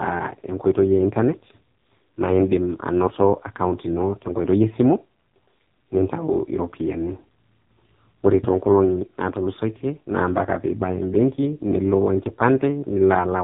inkoitoi e internet naa kiindim ainoto akaount ino tenkoitoi e simu nintayu iroopiani, ore too ng'olong'i naataulusoitie naa mpaka pii ibaya embeg'i, nilo we nkipande, nilo ala